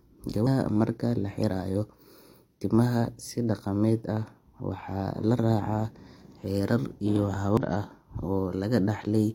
Gabadha marka la xiirayo timaha si dhaqameed ah, waxaa la raacaa xeerar iyo habab ah oo laga dhaxlay